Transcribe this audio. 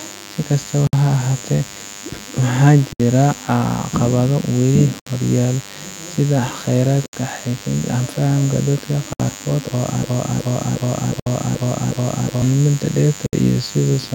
si kastawo ha ahate waxaa jira caqawadho wali hogansan sitha dadka qar kod oo ah muhiimaada derta iyo sitha